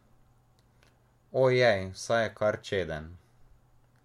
Ojej, saj je kar čeden!